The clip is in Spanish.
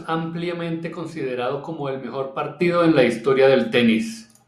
ampliamente considerado como el mejor partido en la historia del tenis.